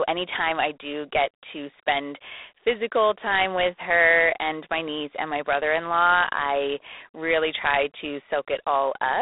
anytime I do get to spend physical time with her and my niece and my brother in law, I really try to soak it all up.